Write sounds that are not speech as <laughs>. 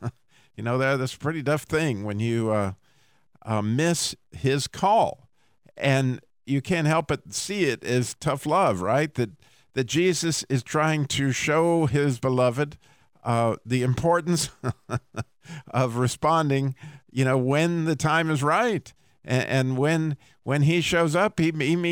<laughs> you know, that's a pretty tough thing when you uh, uh, miss his call. And you can't help but see it as tough love, right? That, that Jesus is trying to show his beloved uh, the importance <laughs> of responding, you know, when the time is right. And, and when when he shows up, he, he